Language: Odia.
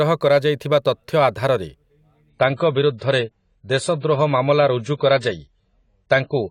କରାଯାଇଥିବା ତଥ୍ୟ ଆଧାରରେ, ତାଙ୍କ ବିରୁଦ୍ଧରେ ଦେଶଦ୍ରୋହ ମାମଲା ରୁଜୁ କରାଯାଇ ତାଙ୍କୁ